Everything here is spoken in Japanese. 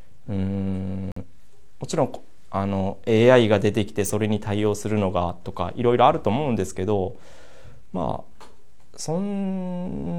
うんもちろんあの AI が出てきてそれに対応するのがとかいろいろあると思うんですけどまあそん